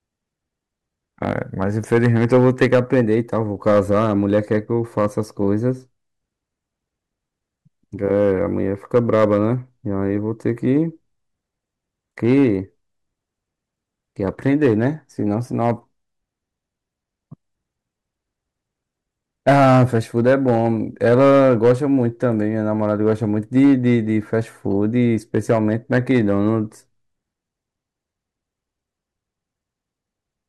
É, mas infelizmente eu vou ter que aprender e tal. Vou casar, a mulher quer que eu faça as coisas. É, a mulher fica braba, né? E aí eu vou ter que que que aprender, né? Senão, senão. Ah, fast food é bom. Ela gosta muito também, minha namorada gosta muito de, de, de fast food, especialmente McDonald's.